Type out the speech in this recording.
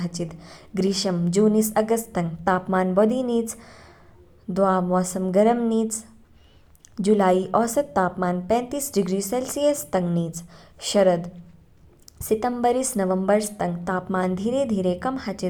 हाचेद। ग्रीष्म, जुनिस अगस्त तंग, तापमान बौधि निच, दवा मौसम गर्म निच, जुलाई औसत तापमान पैंतीस डिग्री सेलसियस तंग निच। शरद, सितंबरस नवंबरस तंग, तापमान धीरे धीरे कम हाचिद,